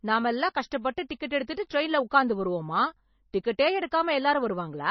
நாம எல்லாம் கஷ்டப்பட்டு டிக்கெட் எடுத்துட்டு ட்ரெயின்ல உட்கார்ந்து வருவோமா டிக்கெட்டே எடுக்காம எல்லாரும் வருவாங்களா